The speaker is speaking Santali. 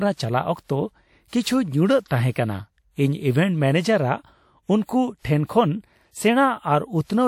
ᱪᱟᱞᱟᱜ ᱚᱠᱛᱚ ᱠᱤᱪᱷᱩ ᱧᱩᱲᱟᱹᱜ ᱛᱟᱦᱮᱸ ᱠᱟᱱᱟ, ᱤᱧ ᱤᱵᱷᱮᱱᱴ ᱢᱮᱹᱱᱮᱡᱟᱨᱟᱜ ᱩᱱᱠᱩ ᱴᱷᱮᱱ ᱠᱷᱚᱱ ᱥᱮᱲᱟ ᱟᱨ ᱩᱛᱱᱟᱹᱣ